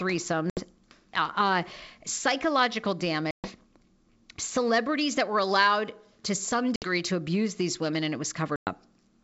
threesomes, uh, uh, psychological damage, celebrities that were allowed to some degree to abuse these women, and it was covered up.